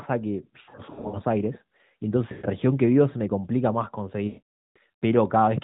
pasa que yo no soy de Buenos Aires, y entonces región que vivo se me complica más conseguir. Pero cada vez que